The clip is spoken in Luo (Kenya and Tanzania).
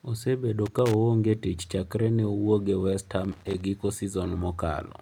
Osebedo ka onge tich chakre ne owuok e West Ham e giko seson mokalo.